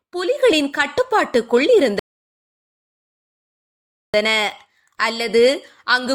புலிகளின் கட்டுப்பாட்டுக்குள் இருந்தன அல்லது அங்கு